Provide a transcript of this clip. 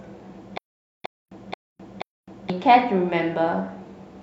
we care to remember